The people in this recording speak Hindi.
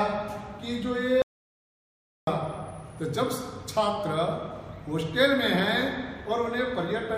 कि जो ये था तो जब छात्र हॉस्टेल में है और उन्हें पर्यटन